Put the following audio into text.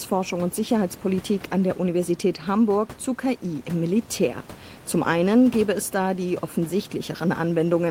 Friedensforschung und Sicherheitspolitik an der Universität Hamburg zu KI im Militär. Zum einen gäbe es da die offensichtlicheren Anwendungen,